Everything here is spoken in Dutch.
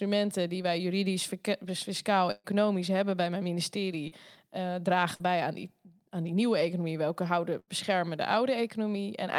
instrumenten die wij juridisch, dus fiscaal, economisch hebben bij mijn ministerie eh, dragen bij aan die, aan die nieuwe economie. Welke houden, beschermen de oude economie? En